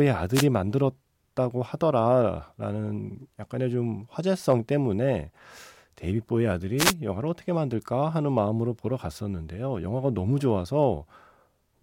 아들이 만들었 있다고 하더라라는 약간의 좀 화제성 때문에 데이빗보의 아들이 영화를 어떻게 만들까 하는 마음으로 보러 갔었는데요. 영화가 너무 좋아서